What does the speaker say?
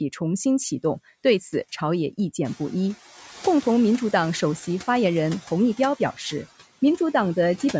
重新启动，对此朝野意见不一。共同民主党首席发言人洪一标表示，民主党的基本